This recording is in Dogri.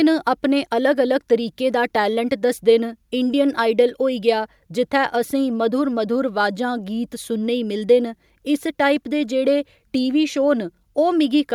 न अपने अलग अलग तरीके दा टैलेंट दस्सदे न इंडियन आइडल होई गेआ जित्थै असें ई मधुर मधुर अवाजां गीत सुनने ई मिलदे न इस टाइप दे जेह्ड़े टी वी शोऽ न ओह् मिगी